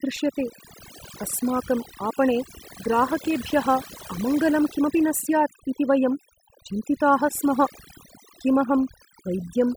दृश्यते, अस्माकम् आपणे ग्राहकेभ्यः अमङ्गलं किमपि न स्यात् इति वयं चिन्तिताः स्मः। किम् अहं वैद्यम्